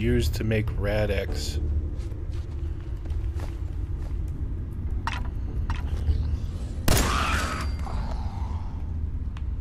used to make Rad-X.